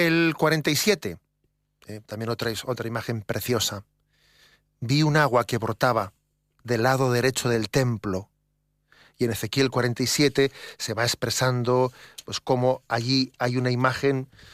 47, eh, también otra, otra imagen preciosa. Vi un agua que brotaba del lado derecho del templo. Y en Ezequiel 47 se va expresando pues cómo allí hay una imagen